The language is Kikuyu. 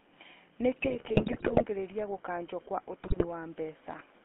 Nĩkĩ kĩngĩcũngĩrĩria gũkanjwo kwa ũtũmi wa mbeca?